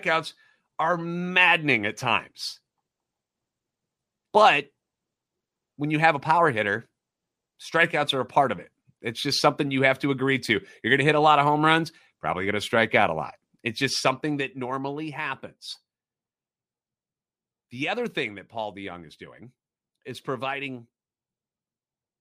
strikeouts are maddening at times. But when you have a power hitter, strikeouts are a part of it. It's just something you have to agree to. You're going to hit a lot of home runs, probably going to strike out a lot. It's just something that normally happens. The other thing that Paul DeJong is doing is providing